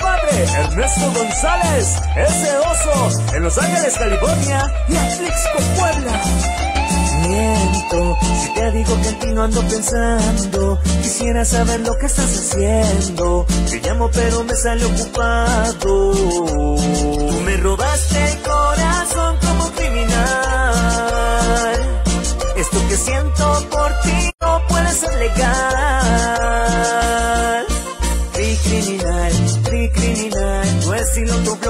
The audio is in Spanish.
compadre Ernesto González, ese oso, en Los Ángeles, California, y con Puebla. Miento, si te digo que en ti no ando pensando, quisiera saber lo que estás haciendo. Te llamo pero me sale ocupado. Tú me robaste Lo que siento por ti no puede ser legal. Cri criminal, cri criminal, tu estilo tu